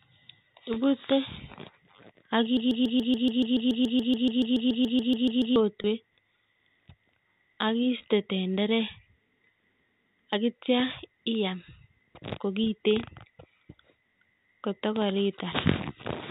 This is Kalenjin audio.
Ibute ak ritwet, ak iiste tenderek ak ityo iam kokiten kotikir itar.